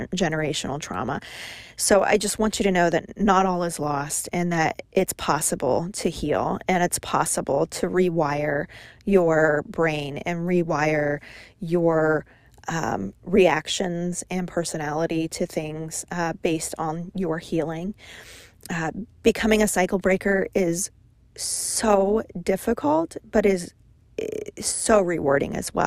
generational trauma. So I just want you to know that not all is lost and that it's possible to heal and it's possible to rewire your brain and rewire your um, reactions and personality to things uh, based on your healing. Uh, becoming a cycle breaker is so difficult, but is so rewarding as